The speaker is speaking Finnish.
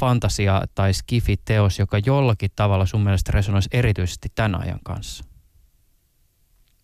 fantasia tai Skifi-teos, joka jollakin tavalla sun mielestä resonoisi erityisesti tämän ajan kanssa?